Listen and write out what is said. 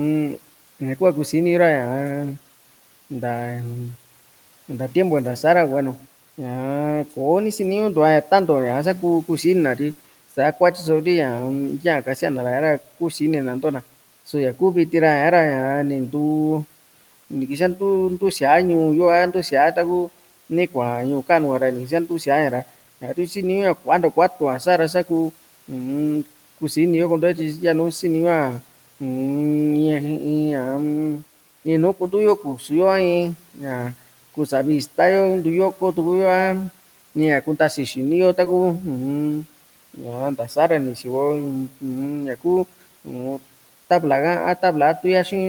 uu-m ñakuá kusine ra ñaa nta nta tiempu ntasa hueno ñaa kò´o ni sini ñuntuá tanto ñá sa kuusinina tyi sa kuatyi só li´ña yaa kasíana ra kusini na nto´na só ñaku viti ra sa´ra ña nintuu ni kisáa ntu´u síaa ñuu yo a ntusía taku nikua ñuu kanu kara ni kisía ntu síaaña ra satyu siniñu´a kuantua kuatu´a sa´ra sá kuu uu-m kusini yo konto yo tyi yanu siniñu´a uu-m in ña in nùù kuntu yo kusu yo a in ña kusavi ista yo ntu yoko tuku yo a ii´a kuntasi xini yo a taku u-m ña ntasara ni sío ñaku tabla ka a tbla a tu yaxi´n